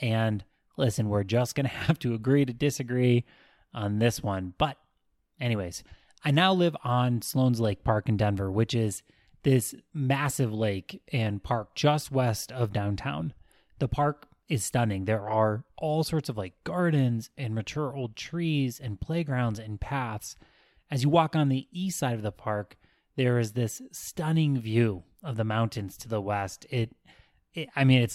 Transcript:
And listen, we're just going to have to agree to disagree on this one. But, anyways, I now live on Sloan's Lake Park in Denver, which is this massive lake and park just west of downtown the park is stunning. There are all sorts of like gardens and mature old trees and playgrounds and paths. As you walk on the east side of the park, there is this stunning view of the mountains to the west. It, it I mean, it